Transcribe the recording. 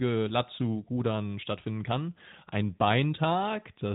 Latzug, Rudern stattfinden kann. Ein Beintag, das